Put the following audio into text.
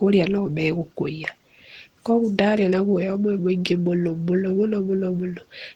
ũkũria no megũkũiya. Koguo ndarĩ na guoya mũingĩ mũno mũno mũno.